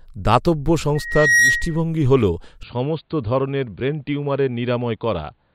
দাতব্য সংস্থার দৃষ্টিভঙ্গি হল, সমস্ত ধরনের ব্রেন টিউমারের নিরাময় করা।